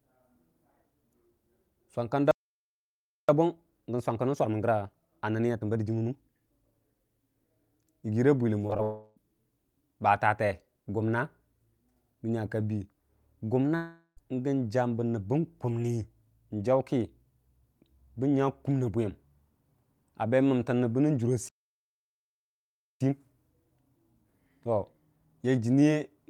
swang ka dabbo gən swang kə nəng sormən gəra nənna dijimən yigira bwiləm warəgu batate gumna bə nya ka bi gumn gən jambə nəbən kumni bən nya kumni a bwiyəm be məntən rə bə nən jura tiyəm yai jənniye